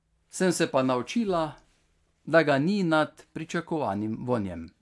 Sem se pa naučila, da ga ni nad pričakovanim vonjem.